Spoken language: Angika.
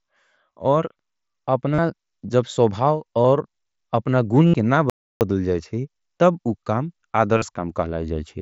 और अपना जब सौभाव और अपना गुन के ना बदल जाय छे, तब उक काम आदर्स काम कहला जाय छे।